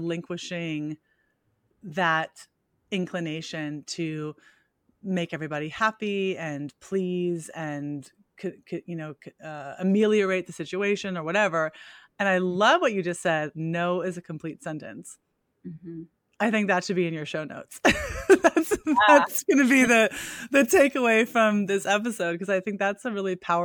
relinquishing that inclination to make everybody happy and please and could, could, you know uh, ameliorate the situation or whatever and i love what you just said no is a complete sentence mm-hmm. I think that should be in your show notes. that's yeah. that's going to be the the takeaway from this episode because I think that's a really